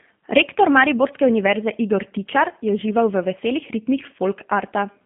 Rektor mariborske univerze Igor Tičar je užival v veselih ritmih Folkarta.